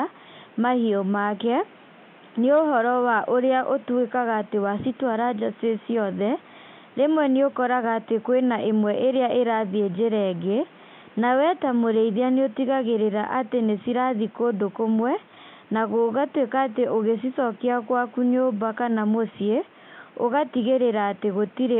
mahiũ make, nĩ ũhoro wa ũrĩa ũtuĩkaga atĩ wacitwara nja ciĩ ciothe, rĩmwe nĩũkoraga atĩ kwĩna ĩmwe ĩrĩa ĩrathiĩ njĩra ingĩ, na we ta mũrĩithia nĩ ũtigagĩrĩra atĩ nĩcirathiĩ kũndũ kũmwe, na gũgatuĩka atĩ ũgĩcicokia gwaku nyũmba kana mũciĩ, ũgatigĩrĩra atĩ gũtirĩ